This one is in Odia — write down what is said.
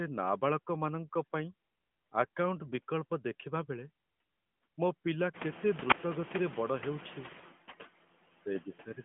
ନାବାଳକମାନଙ୍କ ପାଇଁ ଆକାଉଣ୍ଟ ବିକଳ୍ପ ଦେଖିବାବେଳେ, ମୋ ପିଲା କେତେ ଦ୍ରୁତ ଗତିରେ ବଡ଼ ହେଉଛି, ସେ ବିଷୟରେ